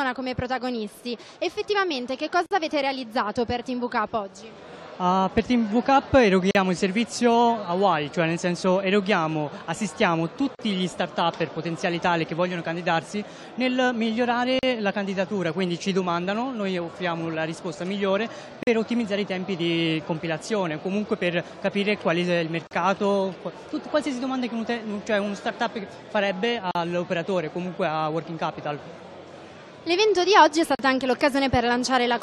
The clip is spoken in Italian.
come protagonisti. Effettivamente che cosa avete realizzato per Team Cup oggi? Uh, per Team VCAP eroghiamo il servizio Hawaii, cioè nel senso eroghiamo, assistiamo tutti gli start-up per potenziali tali che vogliono candidarsi nel migliorare la candidatura, quindi ci domandano, noi offriamo la risposta migliore per ottimizzare i tempi di compilazione, comunque per capire qual è il mercato, tut- qualsiasi domanda che un, cioè uno start-up farebbe all'operatore, comunque a Working Capital. L'evento di oggi è stata anche l'occasione per lanciare la